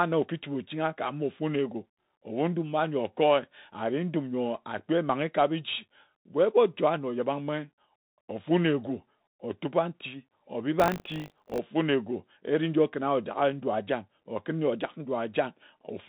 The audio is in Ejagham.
oki chibe ochingha ka mma ofu na egu. Ohbu ndum-owa yor oko-eh, ari ndum yor akpi emmenghe ka biji, wee eh mojoi na oyeba-minghe ofu na egu otoba nti, obiba nti ofu na egu. Ehri nji o kǝna yeh ojak nju ajan o kǝni yeh ojak nju ajan. Ofu